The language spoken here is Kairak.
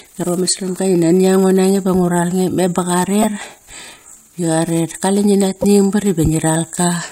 ngia roman saram ga, nanianga nange va ngu ral nge, me ba qarer, di qarer, kale ngie naning bat iva